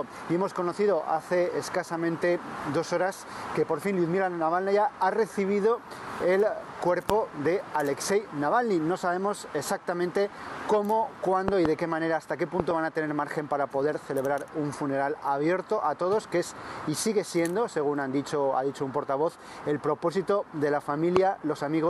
Y hemos conocido hace escasamente dos horas que por fin Lyudmila ya ha recibido el cuerpo de Alexei Navalny. No sabemos exactamente cómo, cuándo y de qué manera, hasta qué punto van a tener margen para poder celebrar un funeral abierto a todos, que es y sigue siendo, según han dicho, ha dicho un portavoz, el propósito de la familia, los amigos